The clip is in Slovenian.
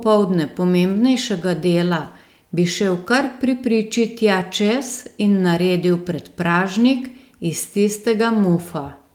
popoldne pomembnejšega dela, bi šel kar pri priči tja čez in naredil predpražnik iz tistega mufa.